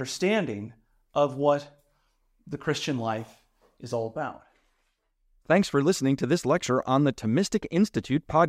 understanding of what the Christian life is all about. Thanks for listening to this lecture on the Thomistic Institute